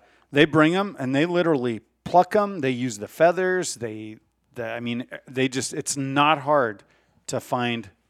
they bring them, and they literally pluck them. They use the feathers. They, the, I mean, they just. It's not hard to find